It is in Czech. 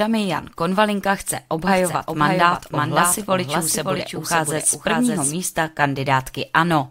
Jan Konvalinka chce obhajovat mandát o hlasy voličů se bude ucházet z prvního místa kandidátky ANO.